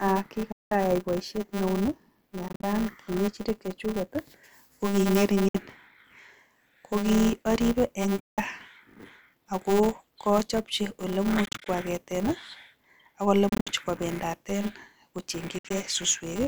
kikatai boishani nganda chechuk ko ki ngeringeng ako kiaribe ing gaa ako kiachopchi ole imuuch kobendate ako